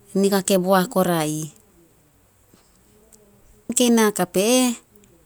nika ke boak oria ih. kei na hakap e eh,